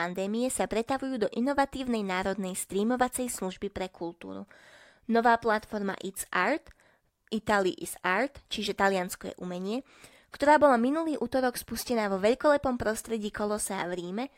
pandémie sa pretavujú do inovatívnej národnej streamovacej služby pre kultúru. Nová platforma It's Art, Italy is Art, čiže Taliansko je umenie, ktorá bola minulý útorok spustená vo veľkolepom prostredí Kolosea v Ríme,